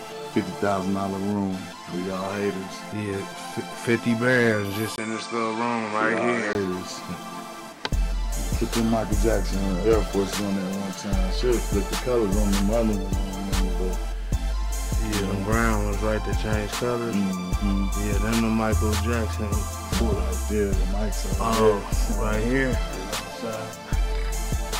Fifty thousand dollar room for y'all haters. Yeah, fifty bands just in this little room for right here. Haters. Put the Michael Jackson Air Force on that one time. Should've put the colors on the mother. Yeah, the brown was right to change colors. Mm-hmm. Yeah, them the Michael Jackson. Cool right the mic's Oh, right here.